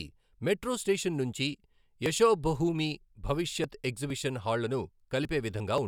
metro station నుంచి యశోభహూమి భవిష్యత్ exhibition హాళ్లను కలిపే విధంగా